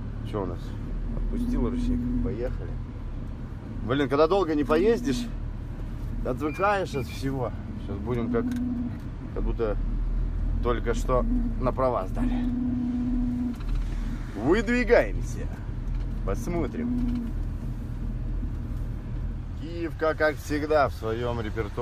что у нас? Отпустил ручник, поехали. Блин, когда долго не поездишь, отвыкаешь от всего. Сейчас будем как, как будто только что на права сдали. Выдвигаемся. Посмотрим. Киевка, как всегда, в своем репертуаре.